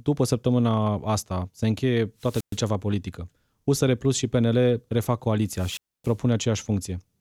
după săptămâna asta se încheie toată gălceava politică, USR Plus și PNL refac coaliția propune aceeași funcție,